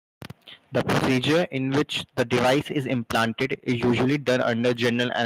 The procedure in which the device is implanted is usually done under general